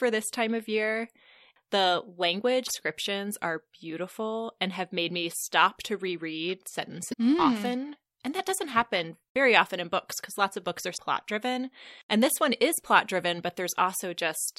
this time of year. The language descriptions are beautiful and have made me stop to reread sentences mm. often and that doesn't happen very often in books because lots of books are plot driven. And this one is plot driven, but there's also just